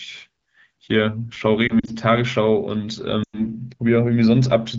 ich hier schaue regelmäßig Tagesschau und ähm, probiere auch irgendwie sonst up to,